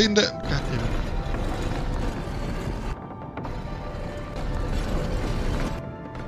in God damn it.